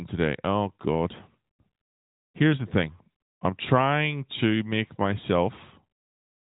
today? Oh God. Here's the thing. I'm trying to make myself